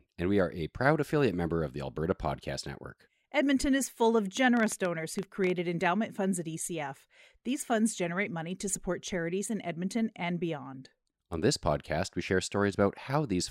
and we are a proud affiliate member of the Alberta Podcast Network. Edmonton is full of generous donors who've created endowment funds at ECF. These funds generate money to support charities in Edmonton and beyond. On this podcast, we share stories about how these